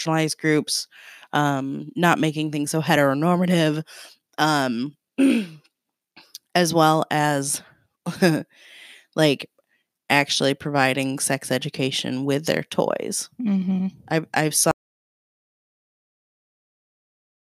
marginalized groups, um, not making things so heteronormative. Um, as well as like actually providing sex education with their toys. Mm-hmm. I I saw